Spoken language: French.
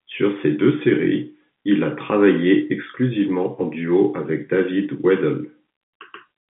Sur ces deux séries, il a travaillé exclusivement en duo avec David Weddle.